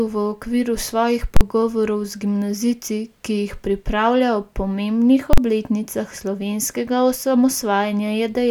v okviru svojih pogovorov z gimnazijci, ki jih pripravlja ob pomembnih obletnicah slovenskega osamosvajanja, je